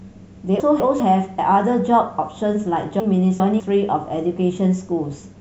they also have other job options like joining Ministry of Education schools